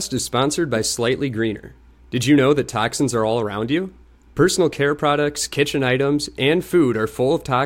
is sponsored by Slightly Greener. Did you know that toxins are all around you? Personal care products, kitchen items, and food are full of